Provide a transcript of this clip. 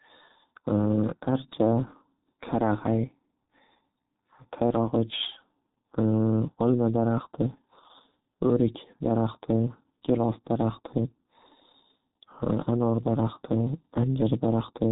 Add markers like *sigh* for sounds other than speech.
*hesitation* archa, qarag'ay, qayrog'ich *hesitation* olma daraxti, o'rik daraxti, gilos daraxti, *hesitation* anor daraxti, anjir daraxti.